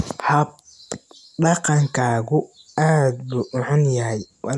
Hab dhaqankaagu aad buu u xun yahay